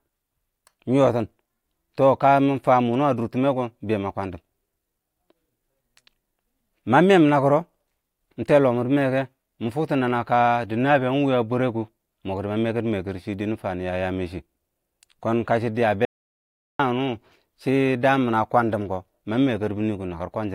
ɪng yɔɔtɪn, tɔ kə mɪ fəm wɪnɪ ə dʊr tɪmɛ kɔɔ ɪng bɛɛn mə kwəndɪm, mə mɛɛm nəkɪr wɔɔ, ɪng tɛɛ lɔɔ mɔ dɪ mɛkɪyɛ, mɪ fʊktɔ nənə kə dɪ nəbɪyəng ɪng wɪɪ ə bwɛrɛ kʊ, ɪng mɔkɪdɪ mɛ mɛkɪr-mɛkɪr hɪ dɪ nɪ fə yə yəəm yɛshɪ, kɔɔn kəshɪ dɪyə bɛ nəən wʊnʊ, shɛ dəəm mɪn ə kwəndɪm kɔ, mə mɛkɪr bɪnɪ kʊ ɪng nəkɪr kwənshɪn